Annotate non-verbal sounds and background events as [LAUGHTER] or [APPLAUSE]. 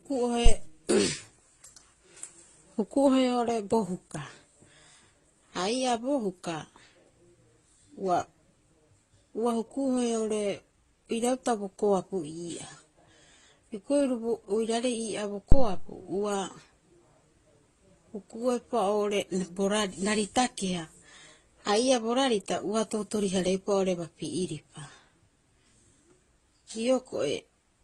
Huku'oe [NOISE] oo ore bo huka. Ha ii'aa bo hukaua, ua, ua huku'ohe oo'ore iraupita bo koapu ii'aa. Hioko'i oiraarei ii'aa bo koapu, ua uku'oepa oo'ore bo rari, rarita keha. Ha ii'aa bo rarita uaha tootori- hareeupa oo'ore bapi'iripa. Hioko'i,